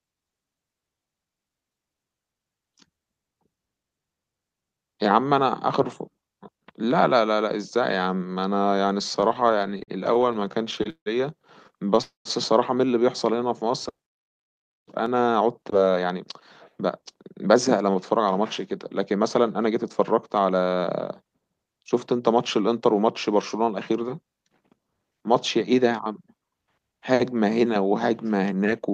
يا عم انا اخر ف... لا لا لا لا ازاي يا عم انا يعني الصراحة يعني الاول ما كانش ليا بس الصراحة من اللي بيحصل هنا في مصر انا عدت يعني ب- بزهق لما بتفرج على ماتش كده لكن مثلا انا جيت اتفرجت على شفت انت ماتش الانتر وماتش برشلونة الاخير ده ماتش ايه ده يا عم هجمة هنا وهجمة هناك